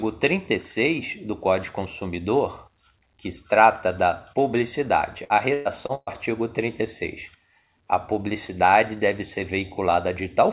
36 do Código Consumidor, que trata da publicidade, a redação do artigo 36. A publicidade deve ser veiculada de tal